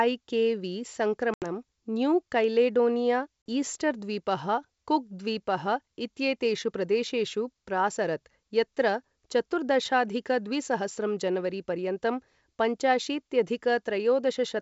ZIKV. सङ्क्रमणं New Caledonia, Easter द्वीपः, Cook द्वीपः इत्येतेषु प्रदेशेषु प्रासरत्, यत्र चतुर्दशाधिक द्विसहस्रं जनवरी पर्यन्तं पञ्चाशीत्यधिक त्रयोदशशतं